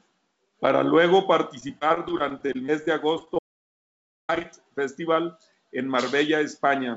Para luego participar durante el mes de agosto "Starlite Festival" en Marbella, España.